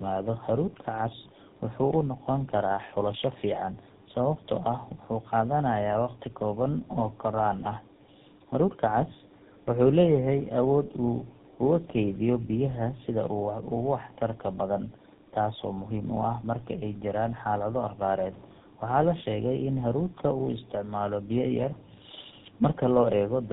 timaado, hadhuudhka cas wuxuu u noqon karaa xulasho fiican sababtoo ah wuxuu qaadanayaa waqti kooban oo koraan ah. Hadhuudhka cas wuxuu leeyahay awood uu ugu kaydiyo biyaha sida ugu waxtarka badan, taasoo muhiim u ah marka ay jiraan xaalado abaareed. Waxaa la sheegay in hadhuudhka uu isticmaalo biyo yar marka loo eego